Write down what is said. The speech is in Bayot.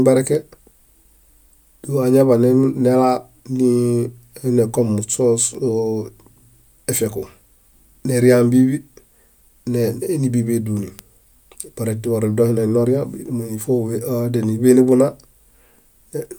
ebareke, doeñaḃanela timi muśõs efeku, neriã biḃi ebubui éduni, eadiḃe nibuna